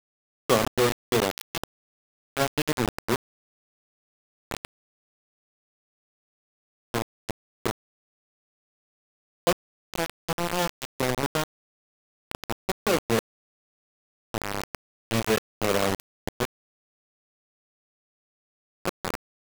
Şu an döndü dolaştı, kendini vurdu. E, E, Güzel, iyi bir benzetme. Bakalım yani sonu ne olacak? Yani buradan e, çok fazla e, zümre zararlı çıkacak. Ama bakalım.